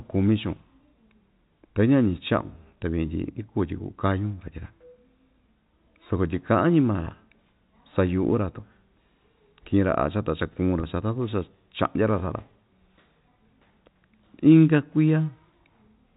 kumi chiun ta ña'ñi cha'un ta vityin tyi ikuu tyi kukayun katyi‑ra soko tyi ka'an ñima‑ra sayu'u‑ra tun ki'in‑ra acha ta chakuun‑ra chata‑tun chatatun cha cha'ndya‑ra sa'a‑ra inka kuia